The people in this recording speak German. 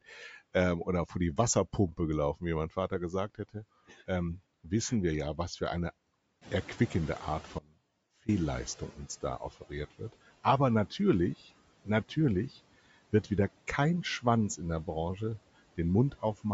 ähm, oder vor die Wasserpumpe gelaufen, wie mein Vater gesagt hätte, ähm, wissen wir ja, was für eine erquickende Art von Fehlleistung uns da offeriert wird. Aber natürlich natürlich wird wieder kein Schwanz in der Branche den Mund aufmachen